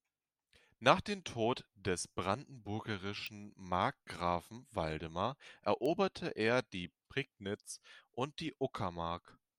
Nach dem Tod des brandenburgischen Markgrafen Waldemar eroberte er die Prignitz und die Uckermark.